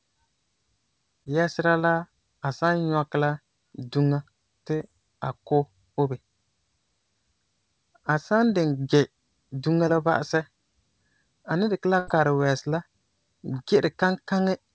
yɛsera la a san nyɔkɛ la duŋa ti a ku obe. A san diŋɛ gi duŋa la ba'asɛ, a ni dikɛ la karewɛɛsi la gi di kankaŋi,